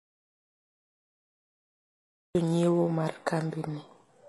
jonyiewo mar kambi ni